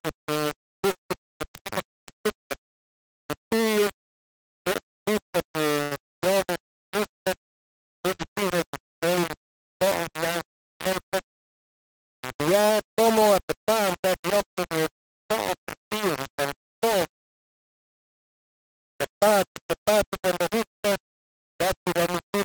este jujsucpa pe tep ʉʉse tzʉcsucpa te piu tep jujpa te yʉmʉ piu jujpa pe te hʉy piŋjaypa cay cʉyumitogais hʉy pʉʉc hʉy yagaŋtumujaypa cuando ya cʉmʉhuatʉpaam cap hʉy ʉgmegʉyjaypa cay pʉʉc ca piyuyge para que pʉʉpa ni ca patu ca patu cuando jujpa cap shi wat min pinja